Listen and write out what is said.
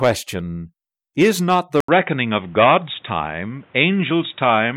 question, Is not the reckoning of God's time, angels' time,